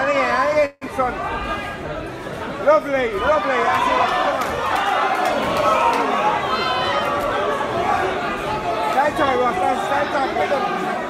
And again, and again, son. Lovely, lovely. That's it, Ross. Come on. Stay tight, Ross. Stay tight.